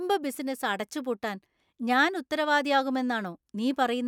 കുടുംബബിസിനസ്സ് അടച്ചുപൂട്ടാൻ ഞാൻ ഉത്തരവാദിയാകുമെന്നാണോ നീ പറയുന്നേ?